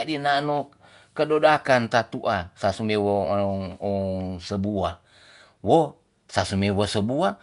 jadi naan no kedodakan ta tu'a sa susendewo sebua wo sase we me sebua